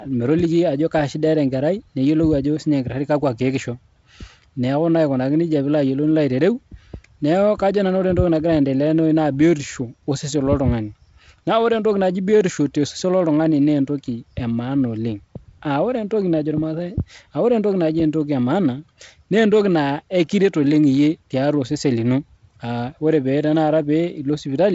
ore piilo ayiolou kajo biotisho osesen loltungani oloito dukuya. Ore biotisho oltungani naa entoki e maana oleng naa ekiret ooleng tiatua osesen lino , naa ina paa ore piilo sipitali